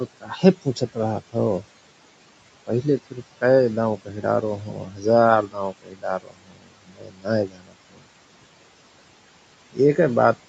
काहे पुछत रहत हओ? पहिले फिर कय दाओं कहिडारो हओं हजार दाओं कहिडारो हओं मय ना जानत हओं । एकय बात